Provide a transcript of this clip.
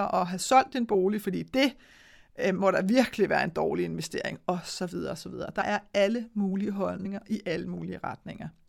at have solgt en bolig, fordi det øh, må der virkelig være en dårlig investering, og så videre, og så videre. Der er alle mulige holdninger i alle mulige retninger.